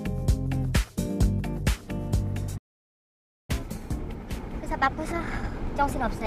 바빠서 바빠서 정신없어요.